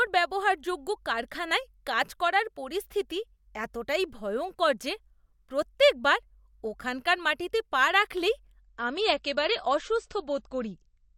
পুনর্ব্যবহারযোগ্য কারখানায় কাজ করার পরিস্থিতি এতটাই ভয়ঙ্কর যে প্রত্যেকবার ওখানকার মাটিতে পা রাখলেই আমি একেবারে অসুস্থ বোধ করি।